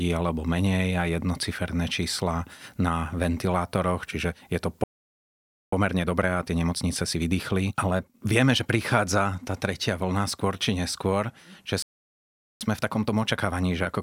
alebo menej a jednociferné čísla na ventilátoroch, čiže je to pomerne dobré a tie nemocnice si vydýchli, ale Vieme, že prichádza tá tretia vlna skôr či neskôr, že sme v takomto očakávaní, že ako